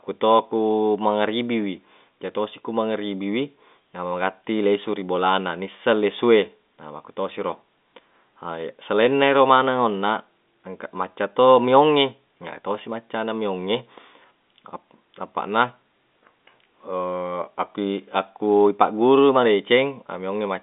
makkuto ku mageribi wi ya tosi ko mageribi wi namagatti lesu ri bolana nisseng lesu e na makkutosi ro selainna ero maneng onnaq engka- macca to meongnge na yetosi maccana meongnge ap- apaq na akki- akku ipagguru madeceng meongnge